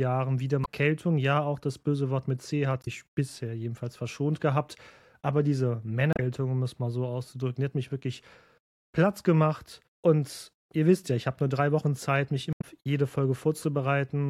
Jahren wieder Erkältung. Ja, auch das böse Wort mit C hat mich bisher jedenfalls verschont gehabt. Aber diese Männererkältung, um es mal so auszudrücken, die hat mich wirklich Platz gemacht. Und ihr wisst ja, ich habe nur drei Wochen Zeit, mich immer auf jede Folge vorzubereiten,